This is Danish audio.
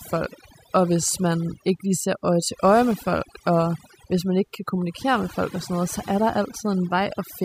folk, og hvis man ikke lige ser øje til øje med folk, og hvis man ikke kan kommunikere med folk og sådan noget, så er der altid en vej at